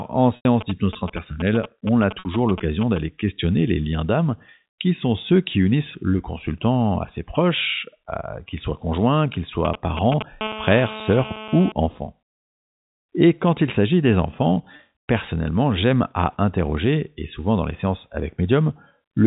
en séance d'hypnose transpersonnelle, on a toujours l'occasion d'aller questionner les liens d'âme qui sont ceux qui unissent le consultant à ses proches, qu'ils soient conjoints, qu'ils soient parents, frères, sœurs ou enfants. Et quand il s'agit des enfants, personnellement, j'aime à interroger, et souvent dans les séances avec médium, le